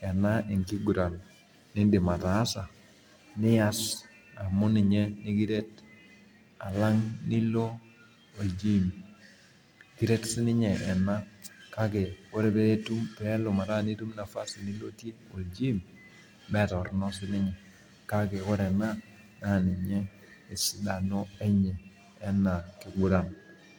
ena enkiguran nidim ataasa, nias amu ninye nikiret alang' nilo ol gym. ekiret sii ninye ena. kake ore pee itum metorono sii ninye. kake ore ene, metorono esidano enye ena kiguran.